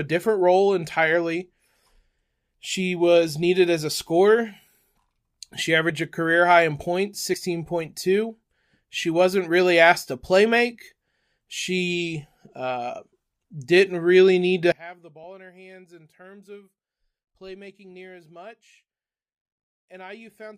different role entirely she was needed as a scorer she averaged a career high in points 16.2 she wasn't really asked to play make she uh, didn't really need to have the ball in her hands in terms of playmaking near as much and iu found